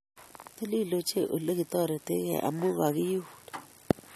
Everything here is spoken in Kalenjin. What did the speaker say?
Titil ochei olegitoretegee amu kagiun